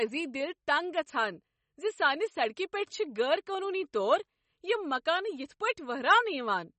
پزی دل تنگ گژھان زِسانہ سڑکہ پیٹھ چھ غیر قانونی طور یم مکانہٕ یتھ پٲٹھۍوہراونہٕ یوان ۔